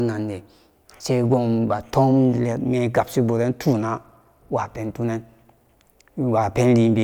ranne sai gubatum mengabshiburan tuna wapentunen imapenlibe